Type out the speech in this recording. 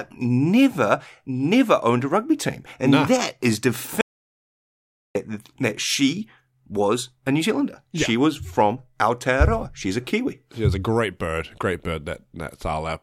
never, never owned a rugby team. And that is definitive that that she was a New Zealander. Yeah. She was from Aotearoa. She's a Kiwi. She was a great bird. Great bird, that, that Phar Lap.